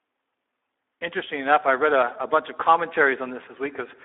Interesting enough, I read a, a, bunch of commentaries on this this week because